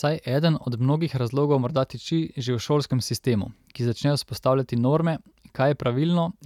Vsaj eden od mnogih razlogov morda tiči že v šolskem sistemu, ki začne vzpostavljati norme, kaj je pravilno,